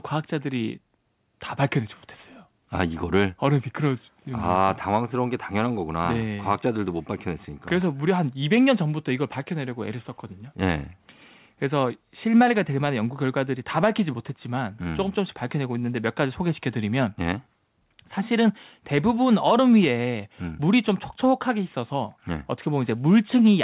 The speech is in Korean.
과학자들이 다 밝혀내지 못했어요. 아 이거를 얼음 미끄러지. 아 당황스러운 게 당연한 거구나. 네. 과학자들도 못 밝혀냈으니까. 그래서 무려 한 200년 전부터 이걸 밝혀내려고 애를 썼거든요. 네. 그래서 실마리가 될 만한 연구 결과들이 다 밝히지 못했지만 음. 조금 조금씩 밝혀내고 있는데 몇 가지 소개시켜드리면 네. 사실은 대부분 얼음 위에 음. 물이 좀 촉촉하게 있어서 네. 어떻게 보면 이제 물층이